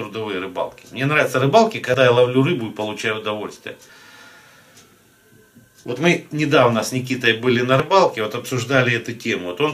трудовые рыбалки. Мне нравятся рыбалки, когда я ловлю рыбу и получаю удовольствие. Вот мы недавно с Никитой были на рыбалке, вот обсуждали эту тему. Вот он